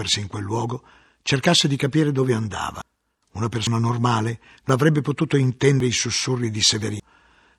in quel luogo, cercasse di capire dove andava. Una persona normale non avrebbe potuto intendere i sussurri di Severino,